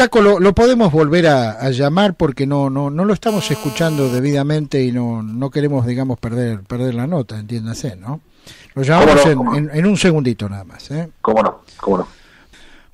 lo, podemos volver a, llamar porque no, no, no lo estamos escuchando debidamente y no, queremos, digamos, perder, perder la nota, entiéndase, ¿no? Lo llamamos en, un segundito nada más. ¿eh? ¿Cómo no? ¿Cómo no?